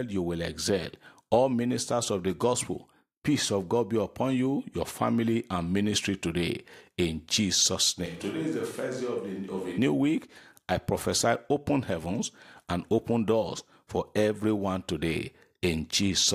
you will excel. All ministers of the gospel, peace of God be upon you, your family, and ministry today. In Jesus' name. Today is the first day of, the, of a new week. I prophesy open heavens and open doors for everyone today. In Jesus'